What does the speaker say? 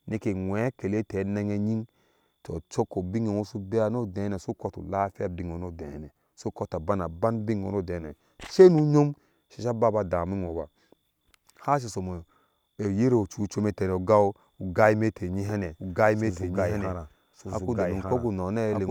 neke ŋwe akɛlɛtɛ anɛn enyiŋg tɔɔ cok ɔbin nɔ su beya nuɔdehne shu kɔtɔɔ lapiya binn nɔ nuɔdehene shu kɔtɔɔ aban aban binne nɔnuo dehene shei nu nyom shisa ba aba dami ŋo ba hashi somo eyiri ocu comete yene ogau ugai mete nye hane susu gai ɛhara haku denu koku nɔɔ na heile